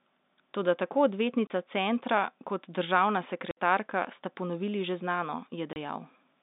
Toda tako odvetnica centra kot državna sekretarka sta ponovili že znano, je dejal.